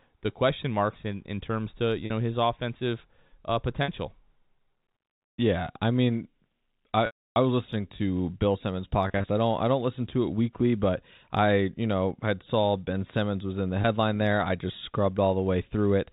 the question marks in, in terms to you know his offensive uh, potential. Yeah, I mean I, I was listening to Bill Simmons podcast. I don't I don't listen to it weekly, but I you know had saw Ben Simmons was in the headline there. I just scrubbed all the way through it